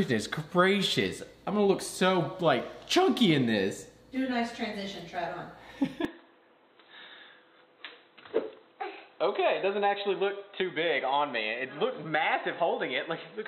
Goodness gracious. I'm gonna look so, like, chunky in this. Do a nice transition, try it on. Okay, it doesn't actually look too big on me. It looked massive holding it. Like it looks